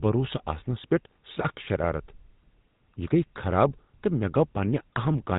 بھروسہٕ آسنس پیٹھ سکھ شرارتھ ۔ یہ گٔیہ خراب، تہٕ مےٚ گوٚو پنٛنہِ اہم